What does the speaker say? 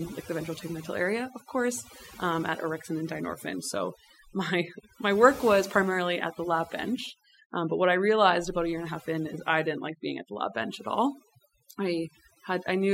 like the ventral tegmental area, of course, um, at orexin and dynorphin. So my my work was primarily at the lab bench, um, but what I realized about a year and a half in is I didn't like being at the lab bench at all. I had I knew